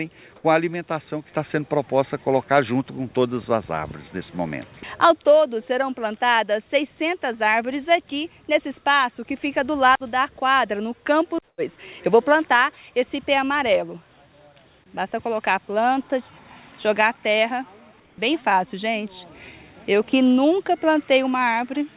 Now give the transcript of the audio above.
com a alimentação que está sendo proposta colocar junto com todas as árvores nesse momento. Ao todo, serão plantadas 600 árvores aqui, nesse espaço que fica do lado da quadra, no campo eu vou plantar esse ipê amarelo. Basta colocar a planta, jogar a terra, bem fácil, gente. Eu que nunca plantei uma árvore,